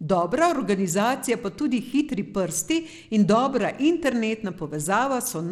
Dobra organizacija pa tudi hitri prsti in dobra internetna povezava so